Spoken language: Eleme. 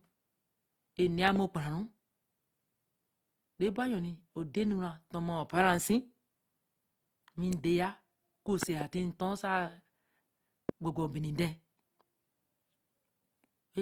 ene yen mi o kpun ra ru. re bo yo nī o der nu ra tor maa n par ra si-wī der ya ku se ar ti tor sa gwa gwa n de-n. re